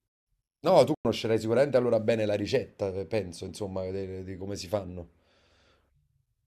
No, tu conoscerai sicuramente allora bene la ricetta, eh, penso, insomma, de- di come si fanno.